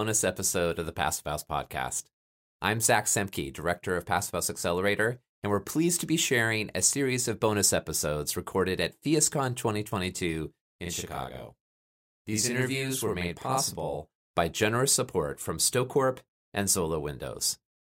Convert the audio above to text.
bonus episode of the Passive House podcast. I'm Zach Semke, director of Passive House Accelerator, and we're pleased to be sharing a series of bonus episodes recorded at PhiusCon 2022 in Chicago. These interviews were made possible by generous support from Sto Corp and Zola Windows.